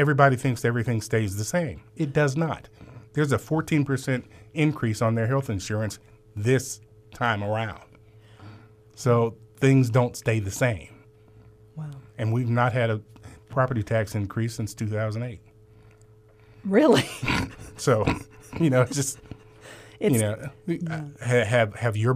everybody thinks everything stays the same. It does not. There's a 14% increase on their health insurance this time around. So things don't stay the same. Wow. And we've not had a property tax increase since 2008. Really? so, you know, just it's, you know, yeah. have have your